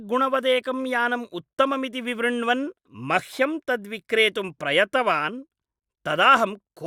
न्यूनगुणवदेकं यानम् उत्तममिति विवृण्वन् मह्यं तद्विक्रेतुं प्रयत्तवान्, तदाऽहं